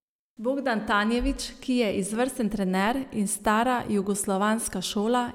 Bogdan Tanjević, ki je izvrsten trener in stara jugoslovanska šola,